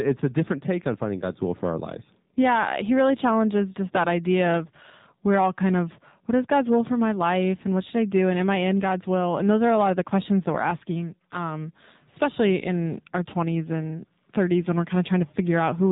it's a different take on finding God's will for our lives. Yeah, he really challenges just that idea of we're all kind of what is God's will for my life and what should I do and am I in God's will? And those are a lot of the questions that we're asking, um, especially in our 20s and 30s when we're kind of trying to figure out who